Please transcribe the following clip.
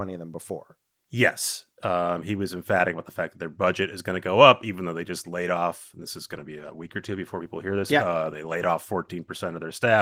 money than before. Yes, um, he was emphatic about the fact that their budget is going to go up, even though they just laid off. this is going to be a week or two before people hear this. Yeah. Uh, they laid off 14% of their staff.